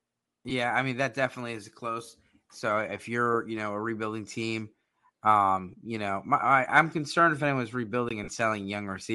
yeah. I mean, that definitely is close. So if you're, you know, a rebuilding team, um, you know, my, I, am concerned if anyone's rebuilding and selling young